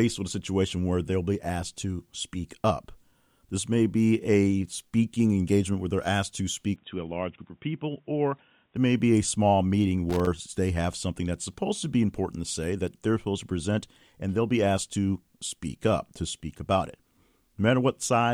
with a situation where they'll be asked to speak up. This may be a speaking engagement where they're asked to speak to a large group of people, or there may be a small meeting where they have something that's supposed to be important to say that they're supposed to present, and they'll be asked to speak up, to speak about it. No matter what size